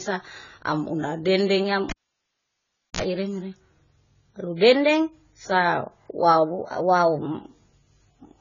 amuna dendeng yam saire lu dendeng sa wau wau